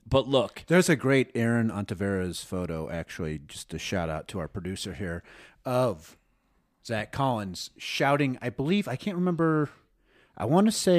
but look, there's a great Aaron Ontiveros photo, actually, just a shout out to our producer here of Zach Collins shouting. I believe I can't remember. I want to